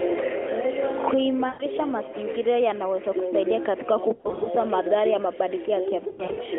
Kuimarisha mazingira kunaweza kusaidia katika kupunguza madhara ya mabadiliko ya tabianchi.